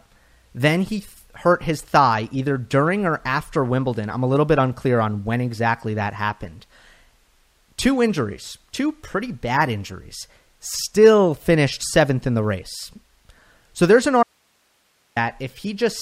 Then he th- hurt his thigh either during or after Wimbledon. I'm a little bit unclear on when exactly that happened. Two injuries, two pretty bad injuries. Still finished seventh in the race. So there's an that if he just